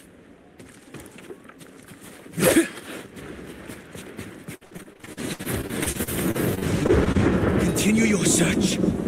Continue your search,